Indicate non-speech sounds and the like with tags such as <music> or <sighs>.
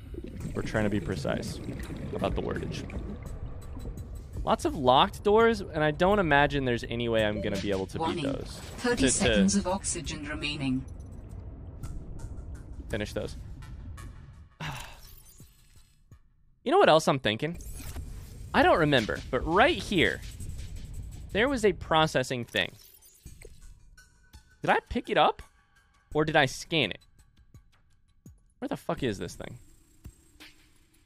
We're trying to be precise about the wordage. Lots of locked doors, and I don't imagine there's any way I'm going to be able to Warning. beat those. 30 to, seconds to of oxygen remaining. Finish those. <sighs> you know what else I'm thinking? I don't remember, but right here, there was a processing thing. Did I pick it up? Or did I scan it? Where the fuck is this thing?